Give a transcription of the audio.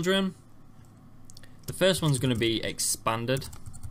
children. The first one's going to be expanded.